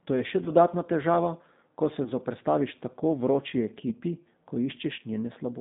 To je še dodatna težava, ko se zoperstaviš tako vroči ekipi, ko iščeš njene